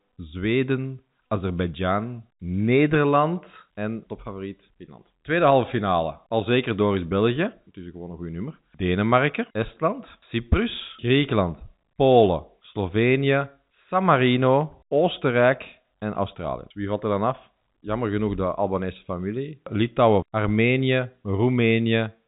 Zweden, Azerbeidzjan, Nederland en topfavoriet Finland. Tweede halve finale. Al zeker door is België. Het is gewoon een goed nummer. Denemarken, Estland, Cyprus, Griekenland, Polen, Slovenië, San Marino, Oostenrijk en Australië. Dus wie valt er dan af? jammer genoeg de Albanese familie, Litouwen, Armenië, Roemenië,